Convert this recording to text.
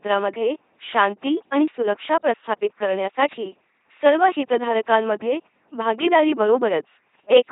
क्षेत्रामध्ये शांती आणि सुरक्षा प्रस्थापित करण्यासाठी सर्व हितधारकांमध्ये भागीदारीबरोबरच एक